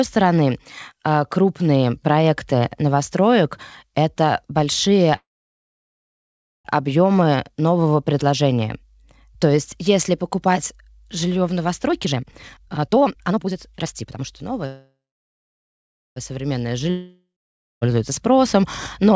стороны, а, крупные проекты новостроек — это большие объемы нового предложения. То есть, если покупать жилье в новостройке же, а, то оно будет расти, потому что новое современное пользуется спросом. Но